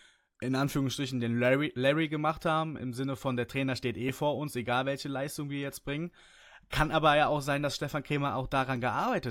in Anführungsstrichen den Larry, Larry gemacht haben, im Sinne von der Trainer steht eh vor uns, egal welche Leistung wir jetzt bringen. Kann aber ja auch sein, dass Stefan Krämer auch daran gearbeitet